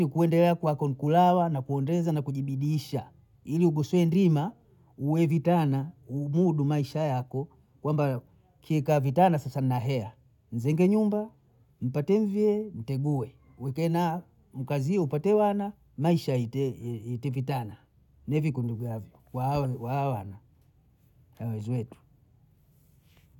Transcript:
kuendelea kwako ni kulala na kuondeza na kujibiidisha ili ugosoe ndima, uwe vitana, umudu Maisha yako kwamba kie kaa vitana sasa na hea, nzenge nyumba, npate mvyee ntegue, weke na mkazio mpate wana, Maisha yaite ite kitana, ne vikundu vyavyo, kwa hao wao wana auzwi wetu.